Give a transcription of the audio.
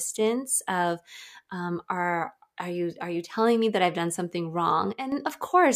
resistance of um, are, are you are you telling me that i've done something wrong and of course